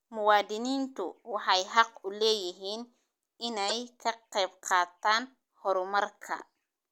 Muwaadiniintu waxay xaq u leeyihiin inay ka qaybqaataan horumarka.